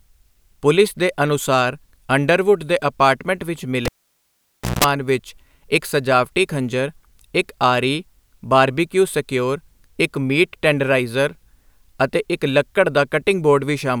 police ਦੇ ਅਨੁਸਾਰ Underwood ਦੇ ਅਪਾਰਟਮੈਂਟ ਵਿੱਚ ਮਿਲੇ ਸਮਾਨ ਵਿੱਚ ਇੱਕ ਸਜਾਵਟੀ ਖੰਜਰ, ਇੱਕ ਆਰੀ, ਬਾਰਬਿਕਿਊ ਸਕਿਉਅਰ, ਇੱਕ ਮੀਟ ਟੈਂਡਰਾਈਜ਼ਰ ਅਤੇ ਇੱਕ ਲੱਕੜ ਦਾ ਕਟਿਂਗ ਬੋਰਡ ਵੀ ਸ਼ਾਮਲ